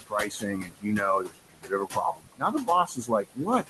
pricing. And as you know, there's been a bit of a problem. Now the boss is like, what, what,